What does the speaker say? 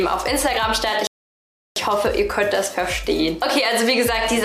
auf Instagram statt. Ich hoffe, ihr könnt das verstehen. Okay, also wie gesagt, die